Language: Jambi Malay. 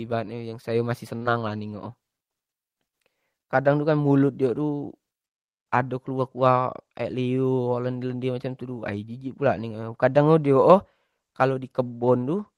ibarat nyo yang sayo masih senang lah ningok nyo, kadang kan mulut diok tu ado keluar-keluar air liur, lender-lender macam tu tu ai jijik pulak nengok nyo tu, kadang ko diok ko di kebon tu,